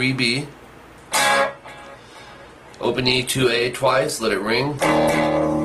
3B. Open E, 2A twice, let it ring.